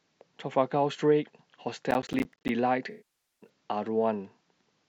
Trafalgar Street Hostel Sleep Delight Aruan